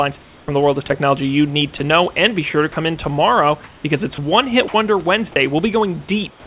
from the world of technology you need to know. And be sure to come in tomorrow because it's One Hit Wonder Wednesday. We'll be going deep